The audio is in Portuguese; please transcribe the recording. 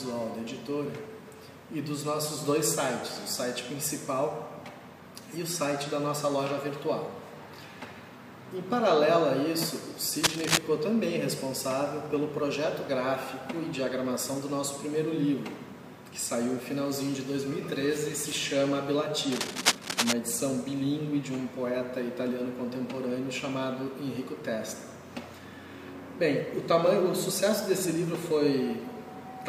visual da editora e dos nossos dois sites, o site principal e o site da nossa loja virtual. Em paralelo a isso, o Sidney ficou também responsável pelo projeto gráfico e diagramação do nosso primeiro livro, que saiu no finalzinho de 2013 e se chama Abilativo, uma edição bilíngue de um poeta italiano contemporâneo chamado Enrico Testa. Bem, o, tamanho, o sucesso desse livro foi